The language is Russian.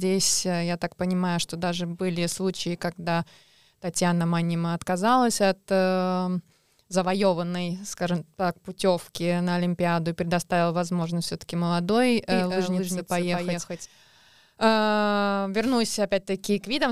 Здесь, э, я так понимаю, что даже были случаи, когда Татьяна Манима отказалась от завоеванной, скажем так, путевки на Олимпиаду и предоставил возможность все-таки молодой э, лыжнице поехать. Э, вернусь опять-таки к видам